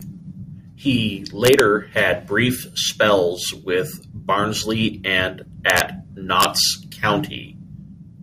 He later had brief spells with Barnsley and at Notts County.